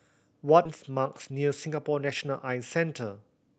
what lands marks near Singapore National Eye Centre